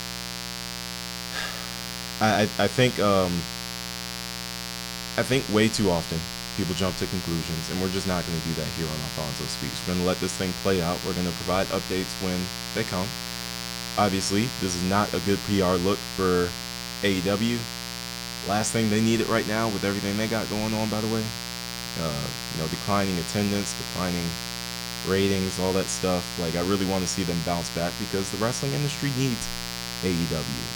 I I think um I think way too often people jump to conclusions, and we're just not going to do that here on Alphonso Speaks. We're going to let this thing play out. We're going to provide updates when they come. Obviously, this is not a good PR look for AEW. Last thing they needed right now with everything they got going on, by the way, uh, you know, declining attendance, declining ratings, all that stuff. Like, I really want to see them bounce back because the wrestling industry needs AEW.